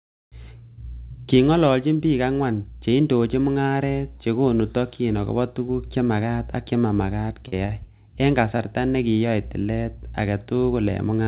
King'ololchini bik ang'wan che indochin mung'aret, che konu tokyin agobo tuguk che makat ak chemamakat keyai, en kasarta nekiyoe tilet egetugul en